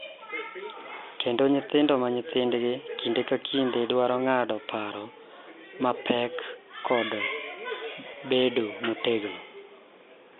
Kendo nyithindo ma nyithindgi kinde ka kinde dwaro ng�ado paro mapek kod bedo motegno,